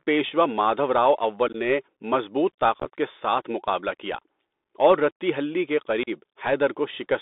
پیشوا مادھوراؤ اول نے مضبوط طاقت کے ساتھ مقابلہ کیا، اور رتّی ہلّی کے قریب حیدر کو شکست